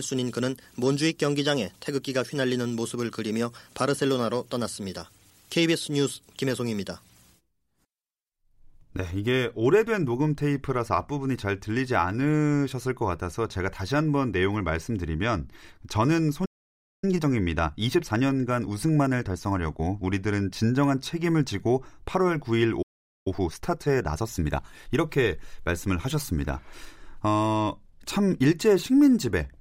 8순인 그는 몬주익 경기장에 태극기가 휘날리는 모습을 그리며 바르셀로나로 떠났습니다. KBS 뉴스 김혜송입니다. 네, 이게 오래된 녹음 테이프라서 앞부분이 잘 들리지 않으셨을 것 같아서 제가 다시 한번 내용을 말씀드리면 저는 손기정입니다. 24년간 우승만을 달성하려고 우리들은 진정한 책임을 지고 8월 9일 오후 스타트에 나섰습니다. 이렇게 말씀을 하셨습니다. 어, 참 일제 식민 지배